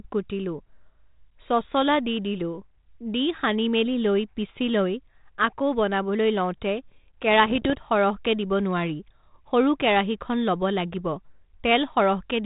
কুটিলোঁ সছলা দি দিলোঁ দি সানি মেলি লৈ পিছি লৈ আকৌ বনাবলৈ লওঁতে কেৰাহিটোত সৰহকে দিব নোৱাৰি সৰু কেৰাহিখ্ন ল'ব লাগিব তেল সৰহকে